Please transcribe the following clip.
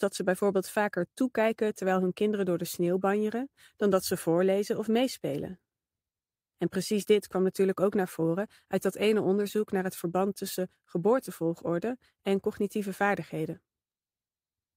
dat ze bijvoorbeeld vaker toekijken terwijl hun kinderen door de sneeuw banjeren, dan dat ze voorlezen of meespelen. En precies dit kwam natuurlijk ook naar voren uit dat ene onderzoek naar het verband tussen geboortevolgorde en cognitieve vaardigheden.